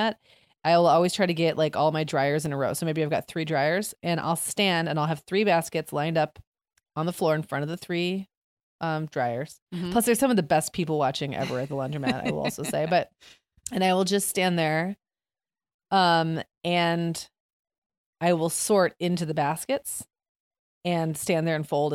I will always try to get like all my dryers in a row. So maybe I've got three dryers and I'll stand and I'll have three baskets lined up on the floor in front of the three um, dryers. Mm-hmm. Plus, there's some of the best people watching ever at the laundromat, I will also say. But and I will just stand there um and I will sort into the baskets and stand there and fold